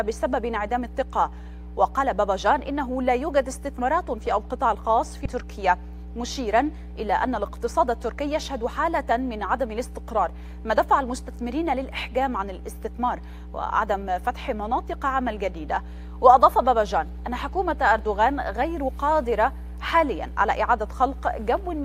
بسبب انعدام الثقة وقال باباجان إنه لا يوجد استثمارات في القطاع الخاص في تركيا مشيرا إلى أن الاقتصاد التركي يشهد حالة من عدم الاستقرار ما دفع المستثمرين للإحجام عن الاستثمار وعدم فتح مناطق عمل جديدة وأضاف باباجان أن حكومة أردوغان غير قادرة حاليا على إعادة خلق جو من